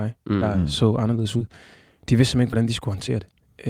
mig, mm. der mhm. så anderledes ud. De vidste simpelthen ikke, hvordan de skulle håndtere det.